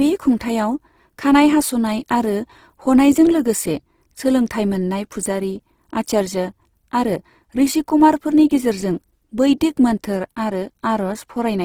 बे खुंथायाव, खानाय हास'नाय आरो ह'नायजों लोगोसे, सोलोंथाय मोननाय फुजारि, आचार्य आरो ऋषिकुमारफोरनि गेजेरजों बैदिक मोन्थोर' आरो आर'ज फरायनाय